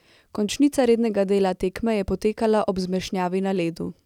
Končnica rednega dela tekme je potekala ob zmešnjavi na ledu.